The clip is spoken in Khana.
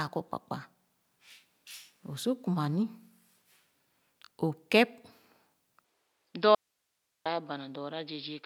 kor kpakpaa o su kumani o kèp dura ka ye bana dura zii